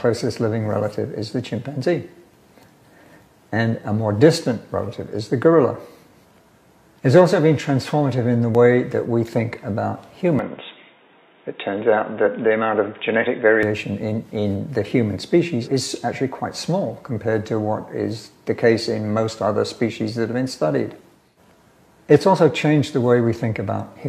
closest living relative is the chimpanzee and a more distant relative is the gorilla. It's also been transformative in the way that we think about humans. It turns out that the amount of genetic variation in, in the human species is actually quite small compared to what is the case in most other species that have been studied. It's also changed the way we think about